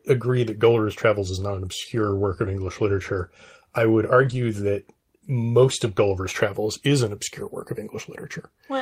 agree that Gulliver's Travels is not an obscure work of English literature, I would argue that most of Gulliver's Travels is an obscure work of English literature. Well,